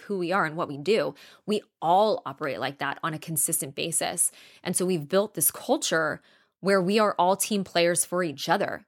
who we are and what we do, we all operate like that on a consistent basis. And so we've built this culture where we are all team players for each other.